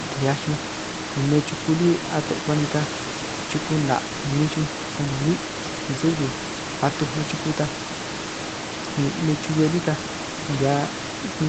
ta 'hiaj xuj ni nej chuku lí ato' kuan' ni chuku 'na' min xuj sani níin' sisi sé si atoj nej chuku ta, ni nej chube lí ta ni hia